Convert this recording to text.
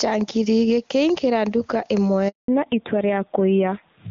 njangiri gĩkĩingĩra nduka imwe rĩna itua rĩa kũiya